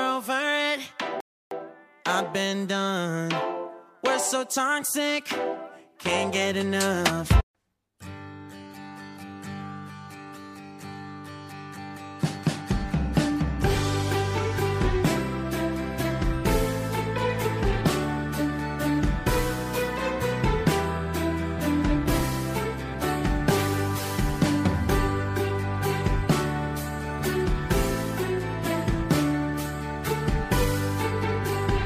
over it, I've been done. We're so toxic, can't get enough.